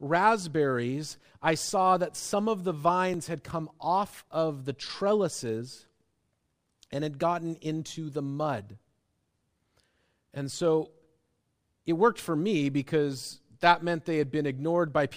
raspberries, I saw that some of the vines had come off of the trellises and had gotten into the mud. And so it worked for me because that meant they had been ignored by